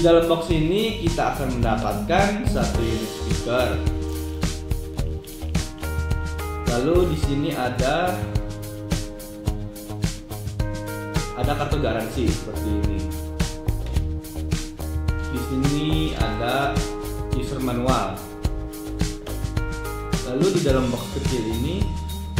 dalam box ini kita akan mendapatkan satu unit speaker, Lalu di sini ada ada kartu garansi seperti ini. Di sini ada user manual. Lalu di dalam box kecil ini